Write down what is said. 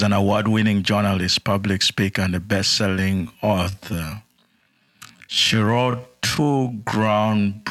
an award winning journalist, public speaker, and a best selling author. She wrote two groundbreaking